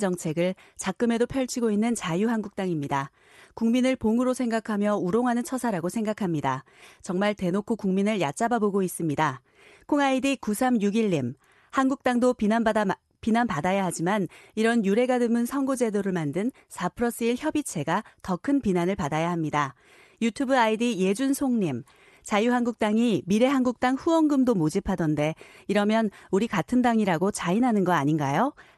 정책을 작금에도 펼치고 있는 자유한국당입니다. 국민을 봉으로 생각하며 우롱하는 처사라고 생각합니다. 정말 대놓고 국민을 얕잡아보고 있습니다. 콩아이디 9361님, 한국당도 비난받아 비난받아야 하지만 이런 유례가 드문 선고제도를 만든 4 플러스 1 협의체가 더 큰 비난을 받아야 합니다. 유튜브 아이디 예준송님, 자유한국당이 미래한국당 후원금도 모집하던데 이러면 우리 같은 당이라고 자인하는 거 아닌가요?